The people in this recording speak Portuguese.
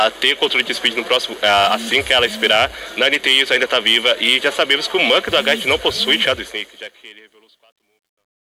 ter controle de speed no próximo, ah, assim que ela expirar, Ninetales ainda tá viva e já sabemos que o Monkey do Agat não possui Shadow Snake, já que ele revelou os quatro moves nas últimas